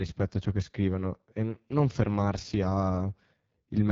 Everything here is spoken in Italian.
rispetto a ciò che scrivono e non fermarsi a il mero